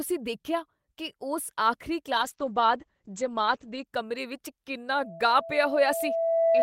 ਤੁਸੀਂ ਦੇਖਿਆ ਕੀ ਉਸ ਆਖ਼ਰੀ ਕਲਾਸ ਤੋਂ ਬਾਅਦ ਜਮਾਤ ਦੇ ਕਮਰੇ ਵਿੱਚ ਕਿੰਨਾ ਗਾਹ ਪਿਆ ਹੋਇਆ ਸੀ? ਇਹ